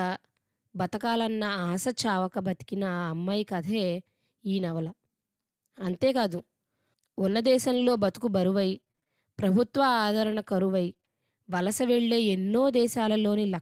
బతకాలన్న ఆశ చావక బతికిన ఆ అమ్మాయి కథే ఈ నవల అంతేకాదు ఉన్న దేశంలో బతుకు బరువై ప్రభుత్వ ఆదరణ కరువై వలస వెళ్లే ఎన్నో దేశాలలోని